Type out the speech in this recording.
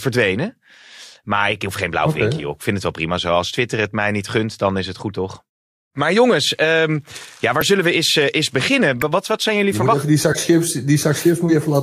verdwenen. Maar ik hoef geen blauw vinkje, joh. Ik vind het wel prima zo. Als Twitter het mij niet gunt, dan is het goed, toch? Maar jongens, ehm, ja, waar zullen we eens, uh, beginnen? Wat, wat zijn jullie verwachten? Die zak chips, die zak moet je even laten